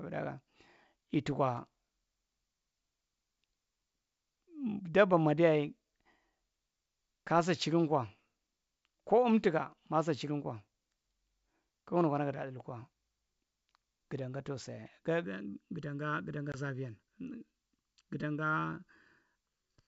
so ɗaegan itikwa ɗaɓɓa madiya ye kaasa chiringg kwa ko umtoka maa chiring kwa kigunu kana guda dilli kwa giɗɗanga tosiyin giɗɗangha zafiyan giddanghaa